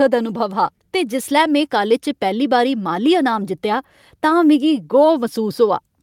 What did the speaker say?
अनुभव हा ते जिसलै में कालज च पैह्ली बारी माली अनाम जित्तेआ तां मिगी गौह् मसूस होआ।